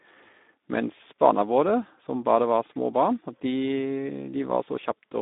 Mens barna våre, som bare var små barn, at de de var så kjapt